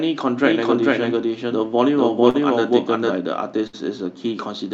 contract negotiation the volume of work undertaken by the artiste is a key